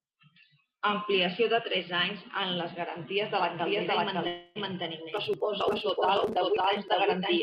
Ampliació de tres anys en les garanties de la caldera i manteniment que suposa un total de vuit anys de garantia.